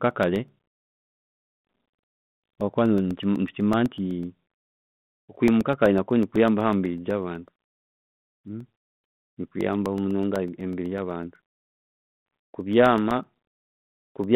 kare hakuba nitukimanya nti kwimuka kare nakyo nikiyambaho aha mibiri yabantu nikuyambaho munonga aha mibiri yabantu, kubyaama kybyaama